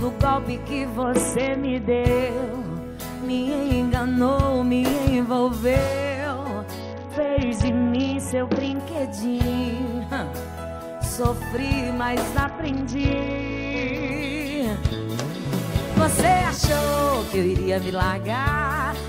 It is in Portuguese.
do golpe que você me deu, me enganou, me envolveu, fez de mim seu brinquedinho. Sofri, mas aprendi. Eu iria me largar